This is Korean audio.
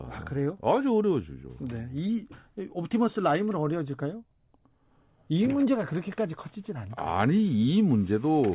아, 그래요? 아주 어려워지죠. 네. 이 옵티머스 라임은 어려워질까요? 이 네. 문제가 그렇게까지 커지진 않을까 아니, 이 문제도